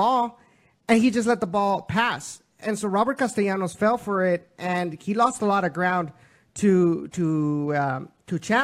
ball, and he just let the ball pass. And so Robert Castellanos fell for it, and he lost a lot of ground to to um, to